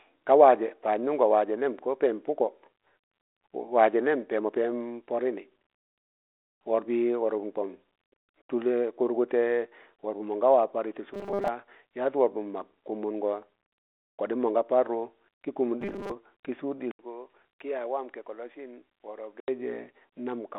ka wajẹ pas nụngọ wajẹ nẹm ko ko pẹm pụkọ wajẹ nẹm pẹmo pẹm pọọrini, wọrpị wọrpụm kọngụm, tụlẹị kụrgụtẹ wọrpụm mọ ga wa parị tị sụm wụla yat wọrpụm mọ kụmụm gọ kọɗịm mọn ga parrụ kị kụmụn ɗịlgọ kị sụụd ɗịlgọ, kị yaz wam kẹkọ lọsịn wọrọp taịzẹ a nam ka